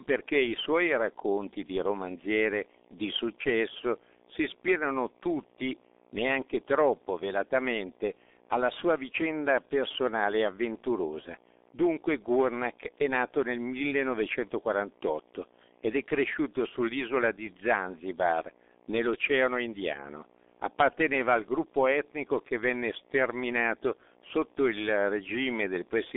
perché i suoi racconti di romanziere di successo si ispirano tutti, neanche troppo velatamente, alla sua vicenda personale e avventurosa. Dunque Gurnak è nato nel 1948 ed è cresciuto sull'isola di Zanzibar, nell'Oceano Indiano apparteneva al gruppo etnico che venne sterminato sotto il regime del